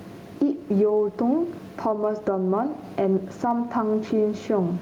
Ip Yiu Tung Thomas Dunman and Sam Tan Chin Siong